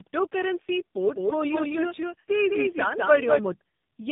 cryptocurrency portfolio چھ تیزی سان بڑیومت